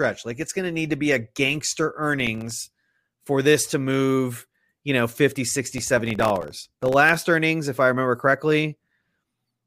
stretch. Like it's going to need to be a gangster earnings for this to move you know 50 60 70 dollars the last earnings if i remember correctly